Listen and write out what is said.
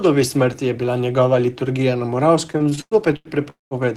smrti je bila njegova liturgija na Moravskem zopet prepovedana,